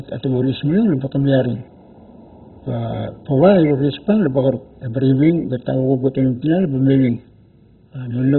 atabo ties maiong laba ga miaring, "pa pava iro ties pang laba karuk. ebar iving, ga tavukup gat onim tinan laba meving. Non